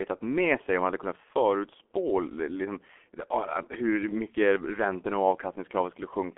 vetat med sig, om man hade kunnat förutspå liksom, hur mycket räntorna och avkastningskravet skulle sjunka